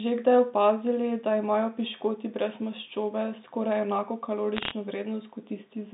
že kdaj opazili, da imajo piškoti brez maščobe skoraj enako kalorično vrednost kot tisti